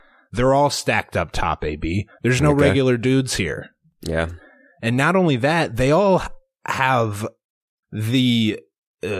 They're all stacked up top. AB. There's no okay. regular dudes here. Yeah. And not only that, they all have the uh,